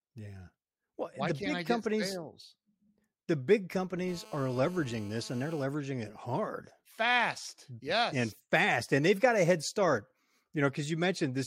Yeah. Well, Why the can't big I companies, sales? the big companies are leveraging this and they're leveraging it hard, fast. Yes. And fast. And they've got a head start you know, because you mentioned this